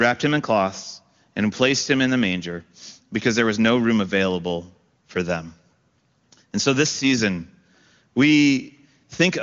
wrapped him in cloths and placed him in the manger because there was no room available for them. And so this season, we think